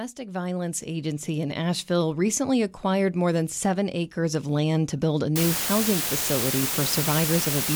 domestic violence agency in Asheville recently acquired more than seven acres of land to build a new housing facility for survivors of